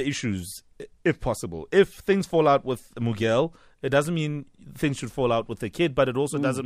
the issues if possible. If things fall out with Miguel, it doesn't mean things should fall out with the kid, but it also mm. doesn't